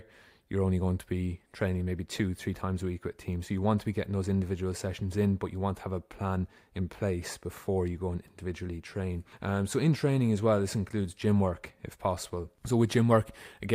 you're only going to be training maybe two, three times a week with a team. So you want to be getting those individual sessions in, but you want to have a plan in place before you go and individually train. Um, so in training as well, this includes gym work if possible. So with gym work, again,